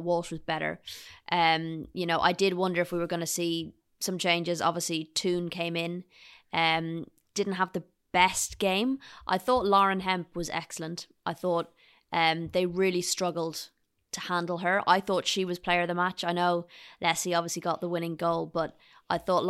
Walsh was better. Um, you know, I did wonder if we were going to see some changes. Obviously, Toone came in. Um, didn't have the best game. I thought Lauren Hemp was excellent. I thought um, they really struggled to handle her. I thought she was player of the match. I know Leslie obviously got the winning goal, but I thought